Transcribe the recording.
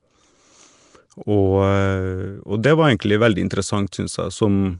og Og det var egentlig veldig interessant, synes jeg, som...